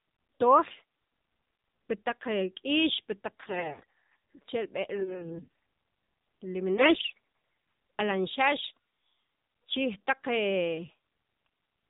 tol pi taq k'iix, pi ta che rib'e' nimnax alanxax chi riij taq